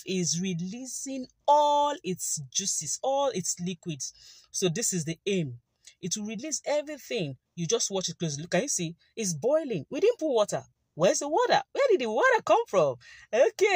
is releasing all its juices, all its liquids. So this is the aim. It will release everything. You just watch it closely. Can you see? It's boiling. We didn't put water. Where's the water? Where did the water come from? Okay,